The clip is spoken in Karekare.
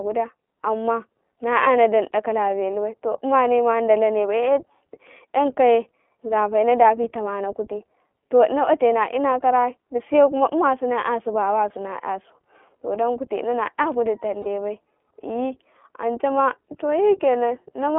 guda amma na yana danda kala belu bai, to ummanai ma dalane bai he yankaye nzafena dafi tamakuti to ina ote na ina kara dusuye ummasu na yasu babasu na yasu to dan kuti inaye na yakudi tallebai eyi ancema to hikenan ina